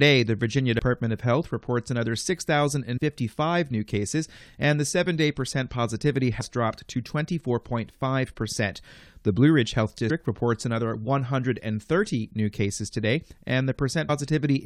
Today, the Virginia Department of Health reports another 6,055 new cases, and the seven day percent positivity has dropped to 24.5%. The Blue Ridge Health District reports another 130 new cases today, and the percent positivity